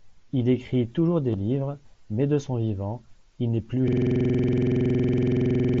Il écrit toujours des livres, mais de son vivant, il n'est plus